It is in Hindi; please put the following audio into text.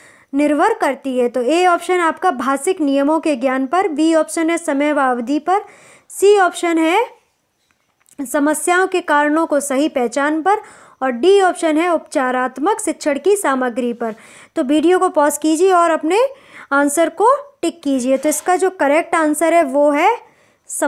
निर्भर करती है तो ए ऑप्शन आपका भाषिक नियमों के ज्ञान पर बी ऑप्शन है समय व अवधि पर सी ऑप्शन है समस्याओं के कारणों को सही पहचान पर और डी ऑप्शन है उपचारात्मक शिक्षण की सामग्री पर तो वीडियो को पॉज कीजिए और अपने आंसर को टिक कीजिए तो इसका जो करेक्ट आंसर है वो है